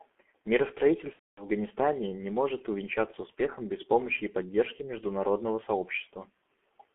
Миростроительство Афганистане не может увенчаться успехом без помощи и поддержки международного сообщества.